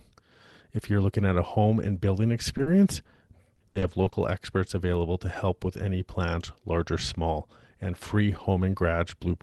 If you're looking at a home and building experience, they have local experts available to help with any plans, large or small, and free home and garage